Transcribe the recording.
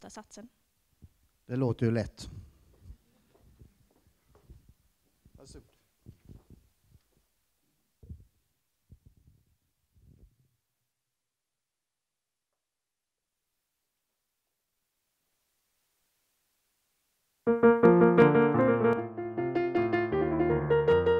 satsen. Det låter ju lätt. Thank you.